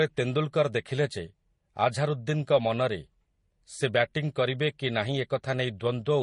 ତେନ୍ଦୁଲ୍‌କର୍‌ ଦେଖିଲେ ଯେ ଆଝାରୁଦ୍ଦିନ୍‌ଙ୍କ ମନରେ ସେ ବ୍ୟାଟିଂ କରିବେ କି ନାହିଁ ଏକଥା ନେଇ ଦ୍ୱନ୍ଦ୍ୱ